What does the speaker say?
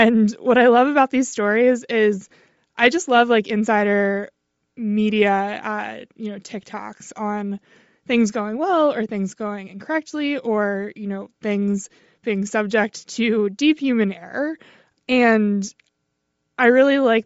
And what I love about these stories is I just love like insider media, uh, you know, TikToks on things going well or things going incorrectly or, you know, things being subject to deep human error. And I really like